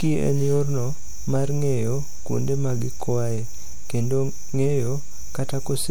en yorno mar ng'eyo kwonde magikwaye, kendo ng'eyo kata